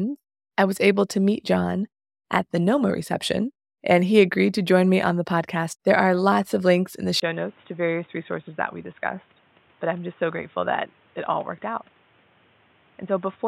I was able to meet John at the NOMA reception, and he agreed to join me on the podcast. There are lots of links in the show notes to various resources that we discussed, but I'm just so grateful that it all worked out. And so before